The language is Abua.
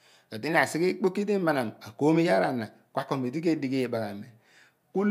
kadueni sighe ikpoki d manam akoom iyaar eromodardi commok ibahami ku